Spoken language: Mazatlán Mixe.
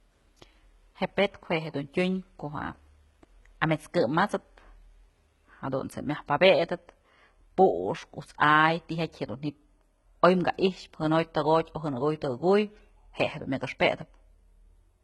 Je'e pe'etkë jue jedun tyun ko'o je'e amet's kë mat'sëp jadunt's je'e myaj pabëtëp puxkë ujt's a'ax tyjatyë dun ji'im oy ka i'ixpë jënotyë tëkotyë o jënëkuy tëkëkuy je'e jedun myak ëxpëdëp.